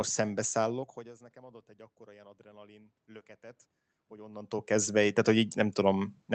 most szembeszállok, hogy az nekem adott egy akkora ilyen adrenalin löketet, hogy onnantól kezdve, tehát hogy így nem tudom, nem akarom